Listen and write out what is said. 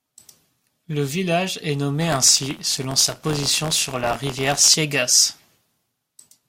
Le village est nommé ainsi selon sa position sur la rivière Siegas.